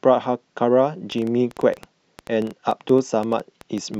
Prabhakara Jimmy Quek and Abdul Samad Ismail